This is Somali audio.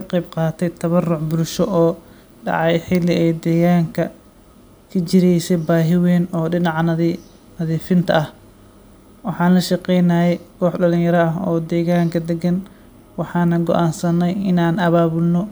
qayb qaatay tabaruc bulsho oo dhacay xilli ay deegaanka ka jiraysay baahi weyn oo dhinaca nadiifinta ah. Waxaan la shaqeynayay koox dhalinyaro ah oo deegaanka degan, waxaana go’aansanay in aan abaabulno